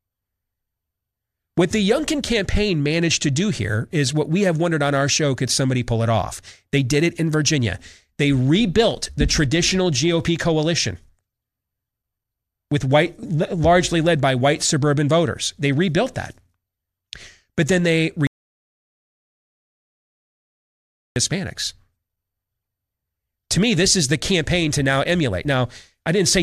What the Youngkin campaign managed to do here is what we have wondered on our show could somebody pull it off? They did it in Virginia. They rebuilt the traditional GOP coalition with white, largely led by white suburban voters. They rebuilt that. But then they Hispanics. To me, this is the campaign to now emulate. Now, I didn't say